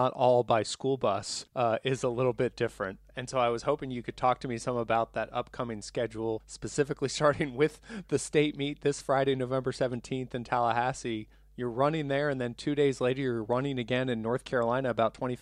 all by school bus uh, is a little bit different. And so I was hoping you could talk to me some about that upcoming schedule, specifically starting with the state meet this Friday, November seventeenth in Tallahassee. You're running there, and then two days later, you're running again in North Carolina, about 25